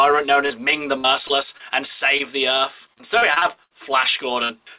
tyrant known as Ming the Merciless and save the Earth. And so we have Flash Gordon.